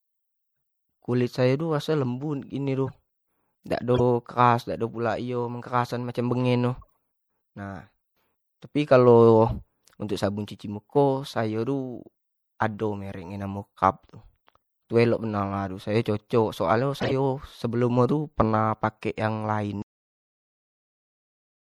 kulit sayo tu raso nyo lembut dak ado keras, dak ado pulak iyo macam bengkak macam bengin tu tapi kalo sabun untuk sabun cuci muko sayo tu ado merk nyo kap tu, tu elok benar sayo soal nyo sayo tu pernah pake yang lain